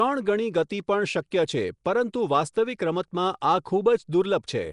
ત્રણ ગણી ગતિ પણ શક્ય છે, પરંતુ વાસ્તવિક રમતમાં આ ખૂબ જ દુર્લભ છે.